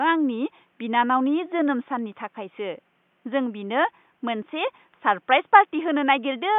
आंनि बिनानावनि जोनोम साननि थाखायसो। जों बिनो मोनसे सारप्राइज पार्टी होनो नागिरदों।